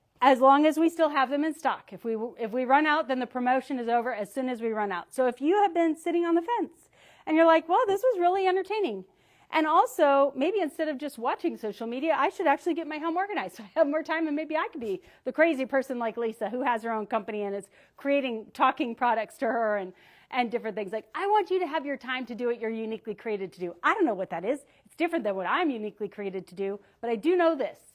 as long as we still have them in stock. If we, if we run out, then the promotion is over as soon as we run out. So if you have been sitting on the fence and you're like, well, this was really entertaining. And also, maybe instead of just watching social media, I should actually get my home organized. So I have more time and maybe I could be the crazy person like Lisa who has her own company and is creating talking products to her and, and different things. Like, I want you to have your time to do what you're uniquely created to do. I don't know what that is. It's different than what I'm uniquely created to do, but I do know this